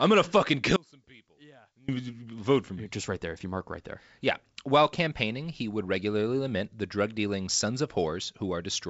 I'm gonna fucking kill vote for me. Just right there. If you mark right there. Yeah. While campaigning, he would regularly lament the drug dealing sons of whores who are destroying